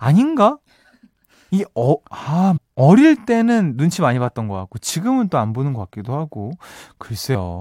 아닌가? 이 어, 아, 어릴 때는 눈치 많이 봤던 것 같고, 지금은 또 안 보는 것 같기도 하고, 글쎄요.